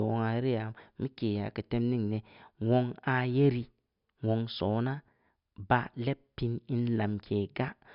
wongha ye rii ya, mu ke yaa, mu ke ya keu tem ningneh, wong aah ye rii, wong sona, baah leb piin in lamke gaa,